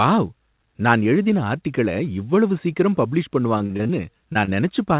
Wow! நான் எழுதின ஆர்டிகிள இவ்வளவு சீக்கிரம் பப்ளிஷ் பண்ணுவாங்கன்னு நான் நெனச்சு